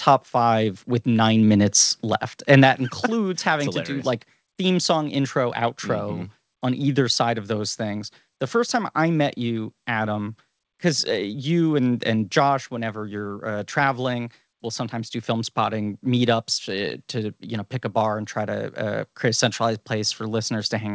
top five with nine minutes left. And that includes having to do like theme song, intro, outro mm-hmm. on either side of those things. The first time I met you, Adam, because uh, you and, and Josh, whenever you're uh, traveling, we'll sometimes do film spotting meetups to, uh, to you know pick a bar and try to uh, create a centralized place for listeners to hang